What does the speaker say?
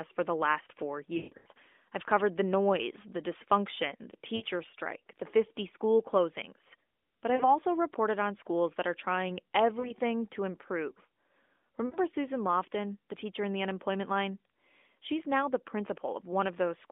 for the last four years. I've covered the noise, the dysfunction, the teacher strike, the 50 school closings. But I've also reported on schools that are trying everything to improve. Remember Susan Lofton, the teacher in the unemployment line? She's now the principal of one of those